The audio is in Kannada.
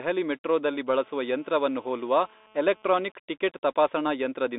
ದೆಹಲಿ ಮೆಟ್ರೋದಲ್ಲಿ ಬಳಸುವ ಯಂತ್ರವನ್ನು ಹೋಲುವ ಎಲೆಕ್ಟ್ರಾನಿಕ್ ಟಿಕೆಟ್ ತಪಾಸಣಾ ಯಂತ್ರದಿಂದ